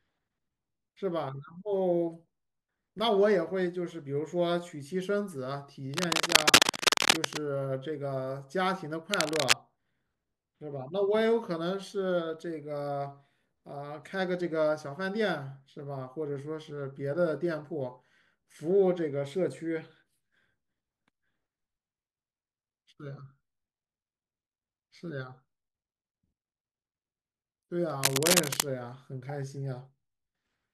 是吧？然后。那我也会就是比如说娶妻生子啊，体现一下就是这个家庭的快乐，是吧？那我也有可能是这个啊、开个这个小饭店，是吧？或者说是别的店铺，服务这个社区。是呀，是呀，对呀，我也是呀，很开心呀。